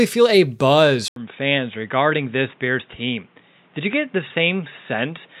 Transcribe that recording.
feel a buzz from fans regarding this Bears team. Did you get the same sense